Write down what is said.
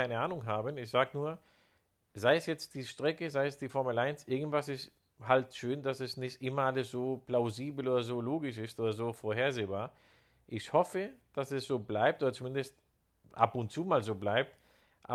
keine Ahnung haben. Ich sage nur, sei es jetzt die Strecke, sei es die Formel 1, irgendwas ist halt schön, dass es nicht immer alles so plausibel oder so logisch ist oder so vorhersehbar. Ich hoffe, dass es so bleibt oder zumindest ab und zu mal so bleibt,